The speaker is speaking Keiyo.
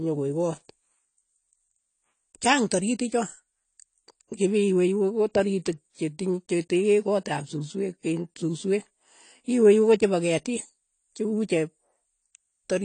konyokoek koot, chaang taritik cho, kipiwey ko- kotaritik chet chetekee koot ap suswek in suswek, iwe yu ko chepo ketiik, che uu chep tariit